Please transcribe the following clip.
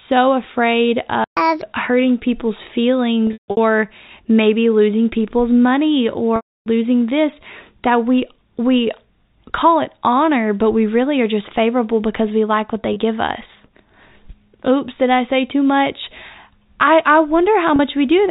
so afraid of hurting people's feelings or maybe losing people's money or losing this that we we call it honor, but we really are just favorable because we like what they give us. Oops, did I say too much? I, I wonder how much we do